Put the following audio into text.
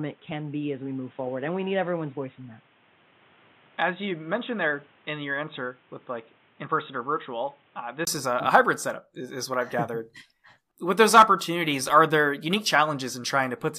can be as we move forward. And we need everyone's voice in that. As you mentioned there in your answer with like in person or virtual, uh, this is a, a, hybrid setup, is, is what I've gathered. with those opportunities, are there unique challenges in trying to put